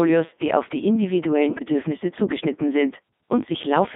die auf die individuellen Bedürfnisse zugeschnitten sind und sich laufend